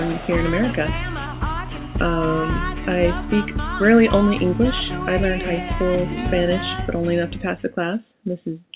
born here in America. Um, I speak really only English. I learned high school Spanish, but only enough to pass the class. This is